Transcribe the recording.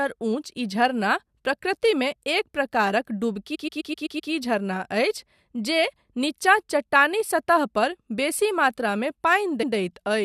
ऊँच ई झरना प्रकृतिमे एक प्रकारक 'डुबकी' झरना अछि जे नीचाँ चट्टानी सतह पर बेसी मात्रामे पानि दैत